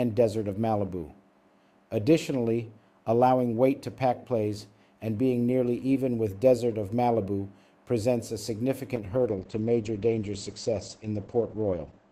and Desert of Malibu. Additionally, allowing weight to pack plays and being nearly even with Desert of Malibu presents a significant hurdle to Major Danger's success in the Port Royal.